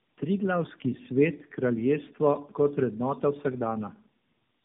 Triglavski svet, kraljestvo, kot vrednota vsakdana.